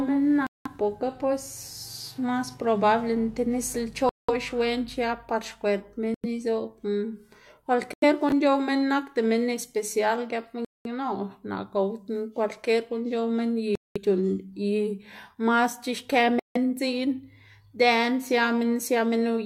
minn nak boka pues mas probable ti nis lchoꞌx wen xiab par xkwerp minn izobna kwalkier guꞌn c̲h̲ow minn nakda minn especial gëpna no naꞌ gowdná, kwalkier guꞌn c̲h̲ow minn y c̲h̲uꞌnn y masc̲h̲e xkë minn dziꞌn dën sia minn, sia minn